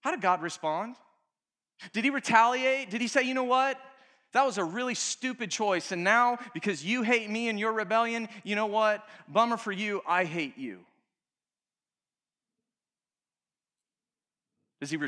How did God respond? Did he retaliate? Did he say, you know what? That was a really stupid choice. And now, because you hate me and your rebellion, you know what? Bummer for you, I hate you. Does he